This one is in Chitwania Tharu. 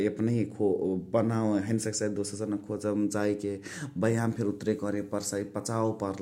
यपनही खो बनावे हैने सकेसइ । दोसर जनक खोज्मा जाई के बयाम फेरी उतुरे करे पर्साइ, पचावे